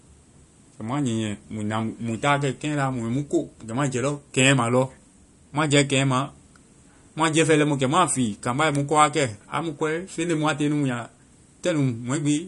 kɛ mua nyɛnyɛ. Mui ta wakɛ kɛnla mui mu ko. Kɛ mua jɛ. Mui jɛ lɔ kɛnyɛma lɔ. Mua jɛe kɛnyɛma, mua jiiɛ fɛe lɛimu, kɛ mua fii. Kambá ɛ mu kɔwakɛ. A mu kɔe, feŋ leŋ mua tiie nu mui a tɛluŋ. Mɔɛ bi